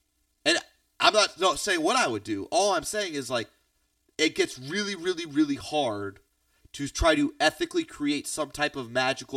and I'm not not saying what I would do. All I'm saying is like, it gets really, really, really hard to try to ethically create some type of magical